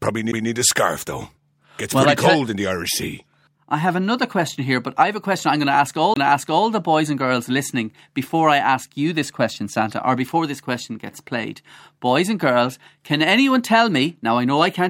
probably need a scarf, though. Gets well, pretty I cold t- in the Irish Sea. I have another question here, but I have a question I'm going to ask all the boys and girls listening before I ask you this question, Santa, or before this question gets played. Boys and girls, can anyone tell me? Now I know I can't